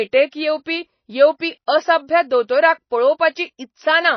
भेटेक येवपी येवपी असभ्य दोतोराक पळोवपाची इत्सा ना.